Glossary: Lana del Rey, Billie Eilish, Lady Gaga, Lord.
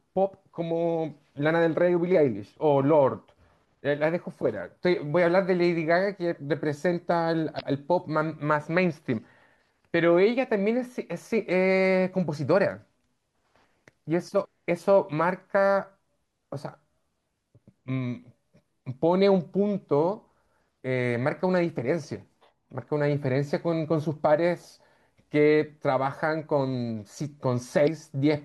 pop como Lana del Rey o Billie Eilish o Lord, eh, las dejo fuera. Estoy- voy a hablar de Lady Gaga que representa al, al pop man- más mainstream, pero ella también es, es, eh, compositora y eso, eso marca, o sea, mm, pone un punto, eh, marca una diferencia, marca una diferencia con, con sus pares que trabajan con, si- con 6, 10